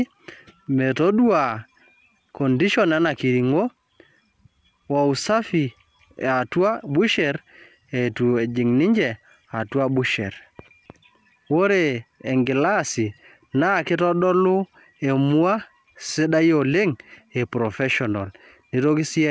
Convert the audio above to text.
metodua condition ena kiringo o usafi yeatua busher .ore enkilasi naa kitodolu. emua sidai oleng e profession nitoki sii